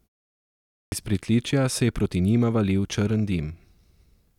Iz pritličja se je proti njima valil črn dim.